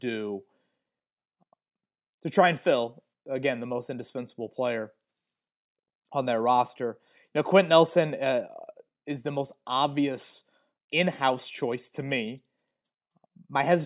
do to try and fill, again, the most indispensable player on their roster. You know, Quenton Nelson uh, is the most obvious in-house choice to me. My